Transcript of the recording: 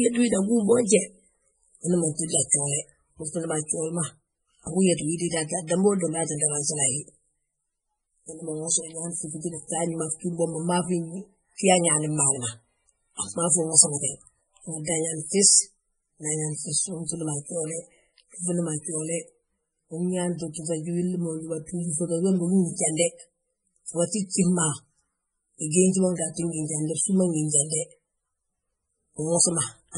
ugeti wid, angú uboonje. Umana ŧuunda a gjoole, ndu usula ma mo a gjooli ma, agú uyeti wid, damba dambaa tti derensele a hí. Uman wosa uñaani fis, ujédi fŧafñi ma, fgim bo fmaafi giyaa añaanim bâan ma. A fmaafi unwosamate, hana adan ñaani, nda añaani fis, untúmma a gjoole, unŧunda ma a gjoole. Unyaanti fuŧaji willi ma undúbatu, fuŧaji wembe wi gí ngi gjande, gfuŧaji gjif ma ngi giinji ma gdaatu ngi gjaande, bsúm ma ngi njande. Unwosa